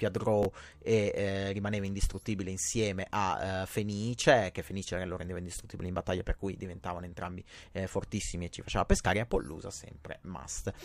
draw e eh, rimaneva indistruttibile insieme a eh, Fenice, che Fenice lo rendeva indistruttibile in battaglia, per cui diventavano entrambi eh, fortissimi e ci faceva pescare, e a Pollusa sempre Must.